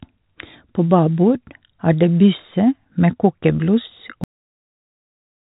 På babord er det bysse med kokebluss og